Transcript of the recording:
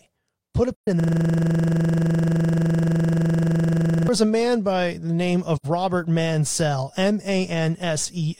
put a in was a man by the name of Robert Mansell, M A N S E